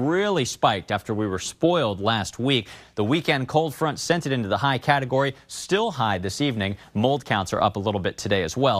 really spiked after we were spoiled last week. The weekend cold front sent it into the high category, still high this evening. Mold counts are up a little bit today as well,